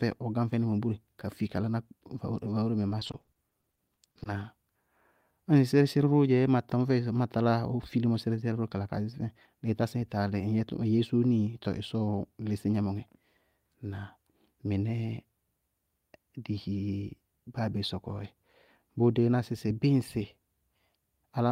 fɛɩ, ɔɔ gáŋ fɛmɛ ka fi ka laná vabóre mɛ má sɔ. Ŋnáa? Ñŋsɩ sɛrɛsɛrɛ róó dzɛɛ, ñŋ ma tɔñ fɛɩ sɩ ñ ma taláa ɔ fi lɩmɔ sɛrɛsɛrɛ kala kaa sísí fɛmɛ dɩɩtá sɩ ɩíŋ! Taalɩ. Ŋ yɛ sóónii? Tɔɔ ɩsɔɔɔ lísí gnɛmʋŋɛ. Ŋnáa? Tɔ mɩnɛɛ dɩ hiiye báa bé sɔkɔɔ dzɛ. Bʋʋ díí ná sɩsɩ bíɩ ŋsɩ